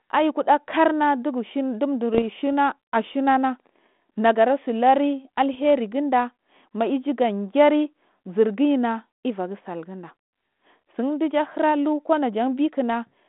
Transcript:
aiyikudi kuma ɗiggashin ɗichur shinnana to negarse liuri alherigundu maiyu gengeni zirgima efftemu suchagu sindiyi hirlu komayes